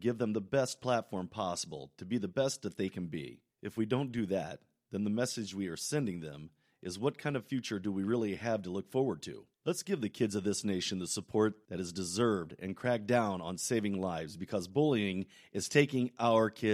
give them the best platform possible to be the best that they can be. If we don't do that, then the message we are sending them is what kind of future do we really have to look forward to? Let's give the kids of this nation the support that is deserved and crack down on saving lives because bullying is taking our kids'